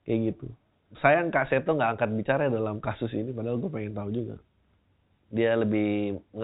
kayak gitu sayang kak Seto nggak angkat bicara dalam kasus ini padahal gue pengen tahu juga dia lebih